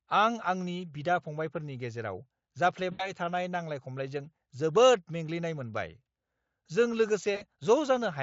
आं आंनि बिदा-फंबायफोरनि गेजेराव जाफ्लेबाय थानाय नांलाय-खमलाइजों जोबोद मेंग्लिनाय मोनबाय। जों लोगोसे ज' जानो